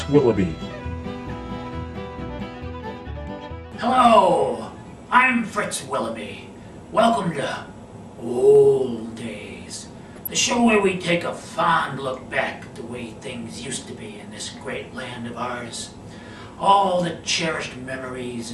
Willoughby. Hello, I'm Fritz Willoughby. Welcome to Old Days, the show where we take a fond look back at the way things used to be in this great land of ours. All the cherished memories